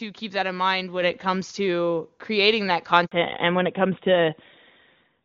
to keep that in mind when it comes to creating that content and when it comes to